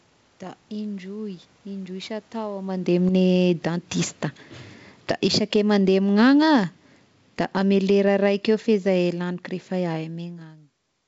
da indroy, indroy isa-tao iaho mandeha amign'ny dentista, da isaky mandeha amignany iah da amign'ny lera raiky fehizay laniko rehefa iaho io amignany.